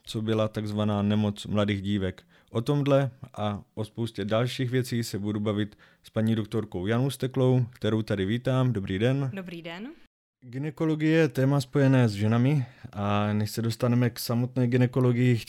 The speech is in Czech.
co byla takzvaná nemoc mladých dívek. O tomhle a o spoustě dalších věcí se budu bavit s paní doktorkou Janou Steklou, kterou tady vítám. Dobrý den. Dobrý den. Ginekologie je téma spojené s ženami a než se dostaneme k samotné ginekologii, chtěl